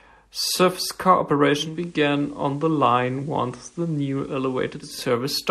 Surface car operation began on the line once the new elevated service